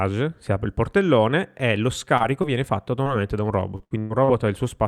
garage, si apre il portellone e lo scarico viene fatto autonomamente da un robot, quindi un robot ha il suo spazio